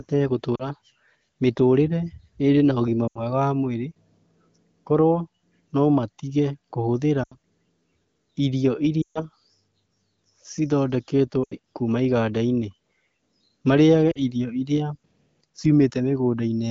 gũtũra mĩtũrĩre ĩrĩ na ũgima mwega wa mwĩrĩ, korwo no matige kũhũthĩra irio iria cithondeketwo kuma iganda-inĩ. Marĩage irio iria, ciumĩte mĩgũnda-inĩ